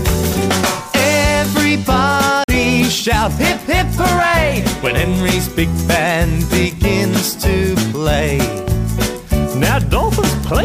shout hip hip hooray when Henry's big band begins to play. Now dolphins play